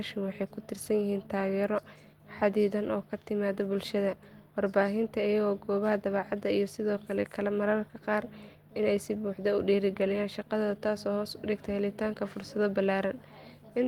waxay ku tiirsan yihiin taageero xadidan oo ka timaadda bulshada. Warbaahinta iyo goobaha daabacaadda ayaa sidoo kale mararka qaar aan si buuxda u dhiirrigelin shaqadooda taasoo hoos u dhigta helitaanka fursado ballaaran.